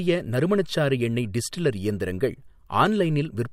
நறுமணச்சாறு எண்ணெய் டிஸ்டில்லர் இயந்திரங்கள் ஆன்லைனில்